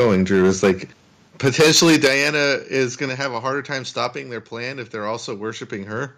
going, Drew. Is like potentially Diana is going to have a harder time stopping their plan if they're also worshiping her.